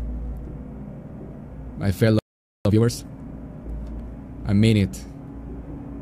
My fellow viewers. I mean it.